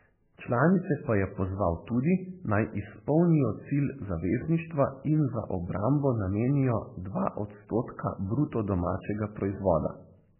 Članice pa je pozval tudi, naj izpolnijo cilj zavezništva in za obrambo namenijo dva odstotka bruto domačega proizvoda.